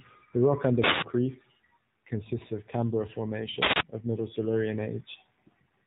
The rock under Moncrieff consists of Canberra Formation of middle Silurian age.